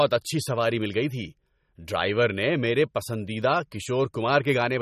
اچھی سواری مل گئی تھی۔ ڈرائیور نے میرے پسندیدہ کشور کمار کے گانے